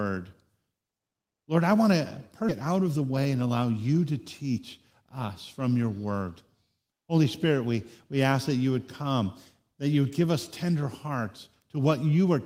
word. Lord, I want to personally get out of the way and allow you to teach us from your word. Holy Spirit, we, we ask that you would come, that you would give us tender hearts to what you are